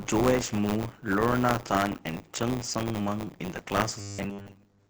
Joash Moo Lorna Tan and Cheng Tsang Man in the class assignment